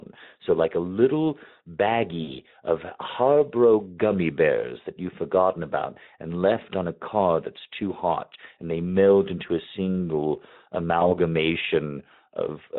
So, like a little baggie of Haribo gummy bears that you've forgotten about and left on a car that's too hot, and they meld into a single amalgamation of,